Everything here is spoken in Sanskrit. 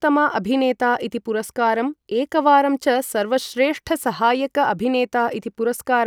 अभिनेता इति पुरस्कारं, एकवारं च सर्वश्रेष्ठ सहायक अभिनेता इति पुरस्कारं